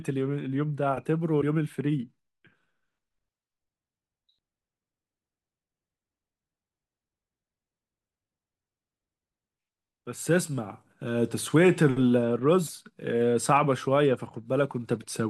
اليوم, اليوم ده اعتبره اليوم الفري بس اسمع آه تسوية ال- الرز آه صعبة شوية فخد بالك وانت بتسويه